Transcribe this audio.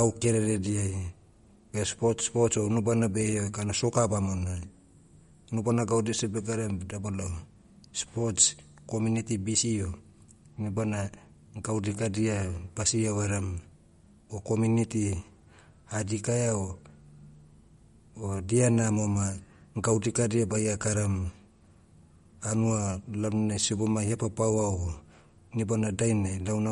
gau kererediai. sports sports o unubana baie ekana soccer bamona. Unubana gaudia seh begaraiam dabalao, sports community busy o, nibana, gau dikadia, basi evaram. O community, hadikaia o, o dia namo ma, gau dikadia baia karam, hanua lalonai sibomai hepapauau, nibana dainai lau